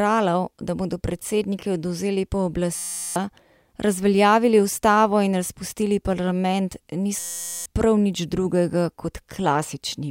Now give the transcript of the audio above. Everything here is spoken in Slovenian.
generalov, da bodo predsedniku odvzeli pooblastila, razveljavili ustavo in razpustili parlament, niso prav nič drugega kot klasični